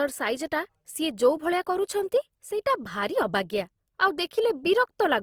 ଏକ୍ସରସାଇଜଟା ସିଏ ଯୋଉ ଭଳିଆ କରୁଛନ୍ତି, ସେଇଟା ଭାରି ଅବାଗିଆ, ଆଉ ଦେଖିଲେ ବିରକ୍ତ